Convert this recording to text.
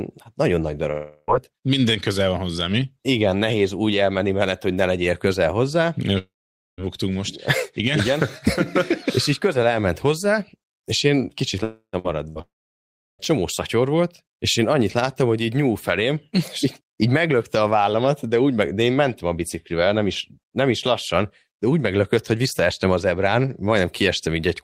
hát nagyon nagy darab volt. Minden közel van hozzá, mi? Igen, nehéz úgy elmenni mellett, hogy ne legyél közel hozzá. Nagyon buktunk most. Igen? Igen. és így közel elment hozzá, és én kicsit le maradva. csomó szatyor volt, és én annyit láttam, hogy így nyúl felém, és így, így meglökte a vállamat, de úgy meg, de én mentem a biciklivel, nem is, nem is lassan, de úgy meglökött, hogy visszaestem az ebrán, majdnem kiestem így egy